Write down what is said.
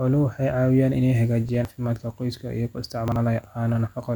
Xooluhu waxay caawiyaan inay hagaajiyaan caafimaadka qoyska iyagoo isticmaalaya caano nafaqo